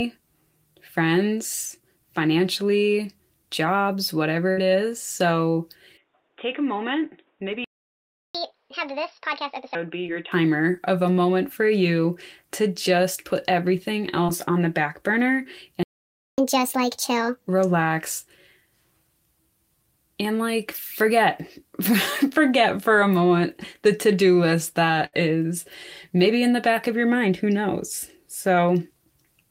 friends financially, jobs, whatever it is. So take a moment, maybe have this podcast episode be your timer of a moment for you to just put everything else on the back burner and just like chill, relax, and like forget forget for a moment the to-do list that is maybe in the back of your mind who knows so